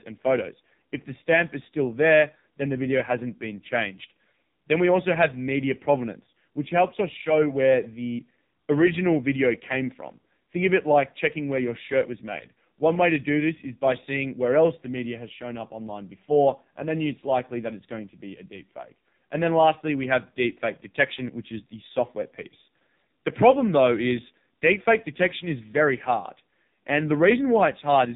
and photos. If the stamp is still there, then the video hasn't been changed. Then we also have media provenance, which helps us show where the original video came from. Think of it like checking where your shirt was made. One way to do this is by seeing where else the media has shown up online before, and then it's likely that it's going to be a deepfake. And then lastly, we have deepfake detection, which is the software piece. The problem though is deepfake detection is very hard. And the reason why it's hard is